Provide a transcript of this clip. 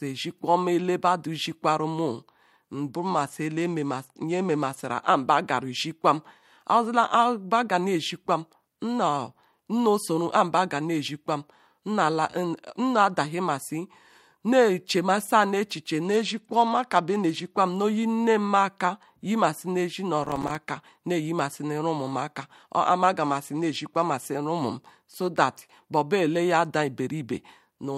he elebadu zikwarum nbunazi nyzmemazura abi ba garazikw am noso abagaru ne zikwem nnaka nu homa bumzikwem no yin ne ka nu oginenm ma nu ezi rorem oka oyisilim rumum aka oya magameisiri zikwaman renum so that obu ele yada iberibi nu